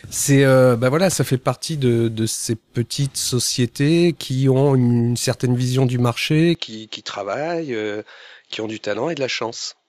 c'est euh, bah voilà, ça fait partie de, de, ces petites sociétés qui ont une, certaine vision du marché, qui, qui travaillent, euh, qui ont du talent et de la chance.